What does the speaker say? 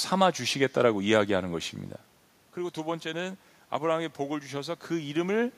삼아 주시겠다라고 이야기하는 것입니다. 그리고 두 번째는 아브라함에 복을 주셔서 그 이름을